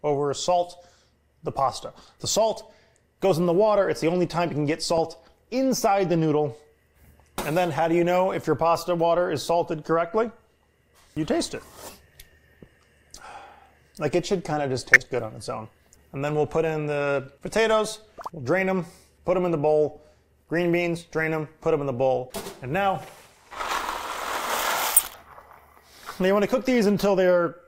over salt the pasta. The salt goes in the water. It's the only time you can get salt inside the noodle. And then how do you know if your pasta water is salted correctly? You taste it. Like it should kind of just taste good on its own. And then we'll put in the potatoes, we'll drain them, put them in the bowl, green beans, drain them, put them in the bowl. And now and you want to cook these until they're